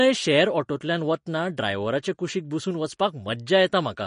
Share ऑटोंतल्यान वतना ड्रायव्हराचे कुशीक बसून वचपाक मज्जा येता म्हाका.